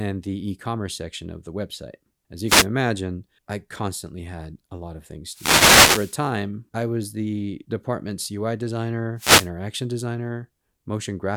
and the e commerce section of the website. As you can imagine, I constantly had a lot of things to do. For a time, I was the department's UI designer, interaction designer, motion